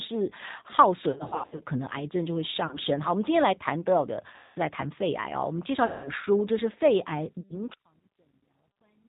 是耗损了。话有可能癌症就会上升。好，我们今天来谈到的是来谈肺癌哦。我们介绍书，这是《肺癌临床诊疗关